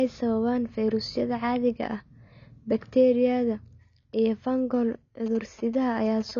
ay sababaan fayruusyada caadiga ah, bakteeriyada, iyo fungal cudur-sidaha ayaa soo